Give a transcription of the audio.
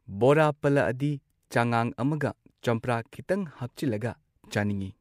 ꯕꯣꯔꯥ ꯄꯜꯂꯛꯑꯗꯤ ꯆꯉꯥꯡ ꯑꯃꯒ ꯆꯝꯄ꯭ꯔꯥ ꯈꯤꯇꯪ ꯍꯥꯞꯆꯤꯜꯂꯒ ꯆꯥꯅꯤꯡꯉꯤ꯫